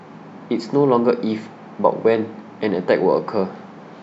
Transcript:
it's no longer if but when an attack would occur